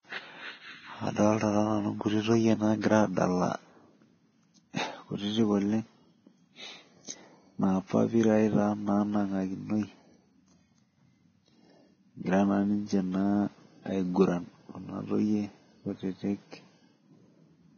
adolta taa nanu inkuti toyie naa gira adala kutitik oleng inapa pira naa nang'akinoi egira naa niche kuna toyie